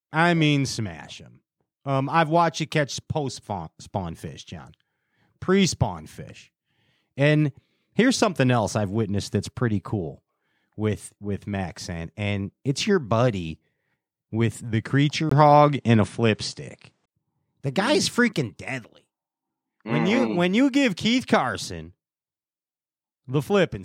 I mean, smash them. Um, I've watched you catch post spawn fish, John, pre spawn fish. And here's something else I've witnessed that's pretty cool with with MaxScent, and it's your buddy with the Creature Hawg and a flip stick. The guy's mm. freaking deadly. When you mm-hmm. when you give Keith Carson the flipping